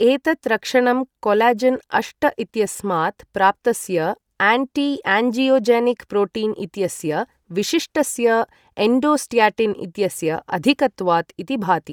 एतत् रक्षणं कॊलजेन् अष्ट इत्यस्मात् प्राप्तस्ययाण्टी यान्जियोजेनिक् प्रोटीन् इत्यस्य विशिष्टस्य एण्डोस्ट्याटिन् इत्यस्य अधिकत्वात् इति भाति।